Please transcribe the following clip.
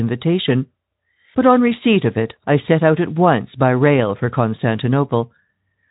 invitation. But on receipt of it, I set out at once by rail for Constantinople.